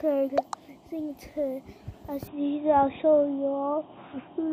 okay, I think it's her. As these, I'll show you all. Mm,